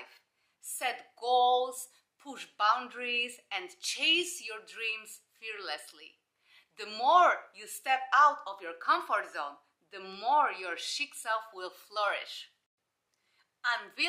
set goals, push boundaries, and chase your dreams fearlessly. The more you step out of your comfort zone, the more your chic self will flourish. Unveiling